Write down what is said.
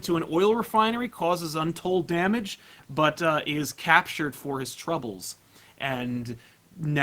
into an oil refinery, causes untold damage, but uh, is captured for his troubles. And